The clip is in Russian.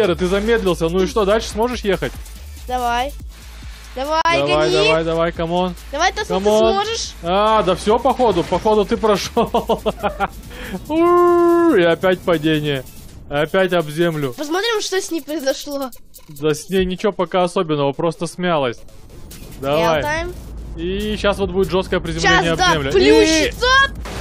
ты замедлился. Ну и что, дальше сможешь ехать? Давай. Давай, давай, гони. давай, давай, камон. Давай, ты, ты сможешь. А, да все, походу, походу ты прошел. И опять падение. Опять об землю. Посмотрим, что с ней произошло. Да с ней ничего пока особенного, просто смялась. Давай. И сейчас вот будет жесткое приземление сейчас, об землю. Да, плющится. И...